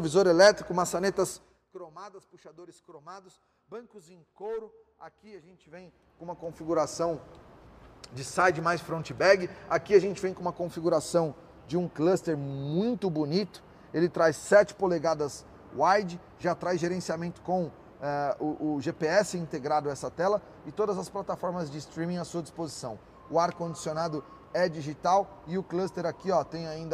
retrovisor elétrico, maçanetas cromadas, puxadores cromados, bancos em couro. Aqui a gente vem com uma configuração de side mais front bag. Aqui a gente vem com uma configuração de um cluster muito bonito. Ele traz 7 polegadas wide, já traz gerenciamento com Uh, o, o, GPS integrado a essa tela e todas as plataformas de streaming à sua disposição. O ar-condicionado é digital e o cluster aqui ó, tem ainda